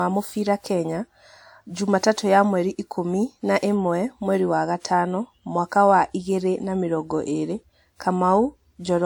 wa mũbĩra Kenya, Jumatatũ ya mweri ikũmi na ĩmwe, mweri wa gatano, mwaka wai igĩrĩ na mĩrongo ĩrĩ: Kamau, Njoroge